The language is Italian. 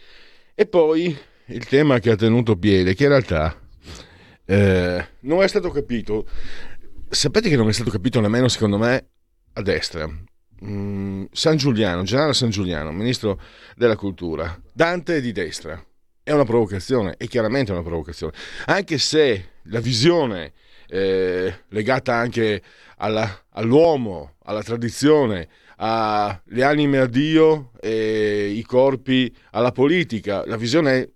E poi il tema che ha tenuto piede, che in realtà eh, non è stato capito. Sapete che non è stato capito nemmeno, secondo me, a destra. Mm, San Giuliano, generale San Giuliano, ministro della cultura. Dante è di destra. È una provocazione, è chiaramente una provocazione. Anche se la visione eh, legata anche alla, all'uomo, alla tradizione, alle anime a Dio e i corpi alla politica. La visione